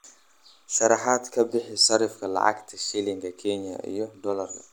sharaxaad ka bixi sarifka lacagta shilinka Kenya iyo dollarka